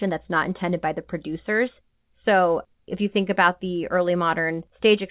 that's not intended by the producers. So if you think about the early modern stage